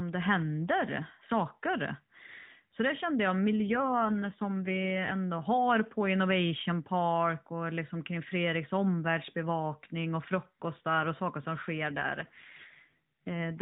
det händer saker. Så det kände jag miljön som vi ändå har på Innovation Park och liksom kring Fredriks omvärldsbevakning och frukostar och saker som sker där. Eh,